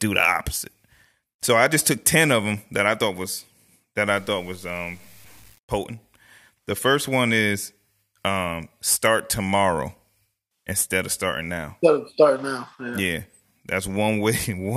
do the opposite. So I just took 10 of them that I thought was that I thought was um potent. The first one is um start tomorrow instead of starting now. Instead of starting now. Yeah. yeah. That's one way one